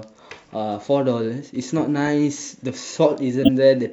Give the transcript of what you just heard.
uh four dollars it's not nice the thought isn't there the